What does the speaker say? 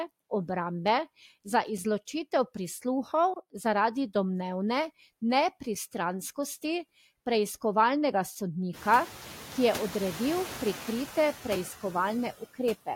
obrambe za izločitev prisluhov zaradi domnevne nepristranskosti preiskovalnega sodnika, ki je odredil prikrite preiskovalne ukrepe.